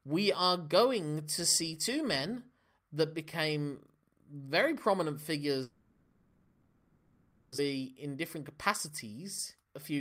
we are going to see two men that became very prominent figures WWE in different capacities a few